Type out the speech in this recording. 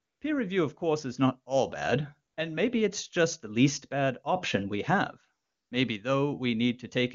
Peer review, of course, is not all bad. And maybe it's just the least bad option we have. Maybe, though, we need to take